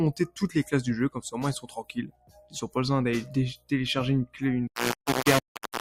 monter toutes les classes du jeu, comme ça au moins ils sont tranquilles. Ils sont pas besoin d'aller télécharger une euh, sauvegarde sur internet,